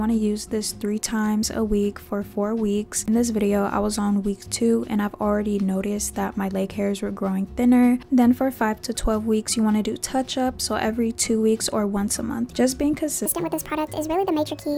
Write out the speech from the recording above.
want to use this three times a week for four weeks. In this video, I was on week two and I've already noticed that my leg hairs were growing thinner. Then for five to 12 weeks, you want to do touch up. So every two weeks or once a month. Just being consistent with this product is really the major key